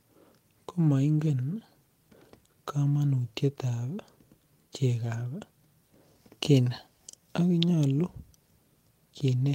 komoingen komonutietab chekab kina ako nyolu kinet